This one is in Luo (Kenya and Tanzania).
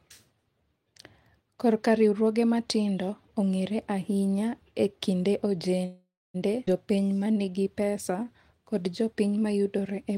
korka riwruoge matindo ong'ere ahinya e kind ojende, jopiny manigi pesa kod jopiny mayudore e